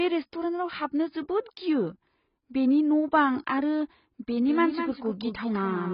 बे रेस्टुरेन्टाव हाबनो जोबोद गियो। बेनि न' बां आरो बेनि मानसिफोरखौ गिथावना